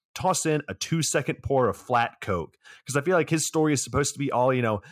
toss in a two second pour of flat Coke. Because I feel like his story is supposed to be all, you know,